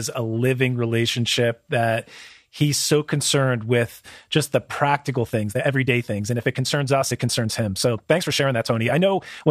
is a living relationship that he's so concerned with just the practical things, the everyday things. And if it concerns us, it concerns him. So thanks for sharing that, Tony. I know when